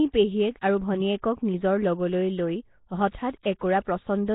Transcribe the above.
পেহীয়েক আৰু ভনীয়েকক নিজৰ লগলৈ লৈ হঠাৎ একুৰা প্ৰচণ্ড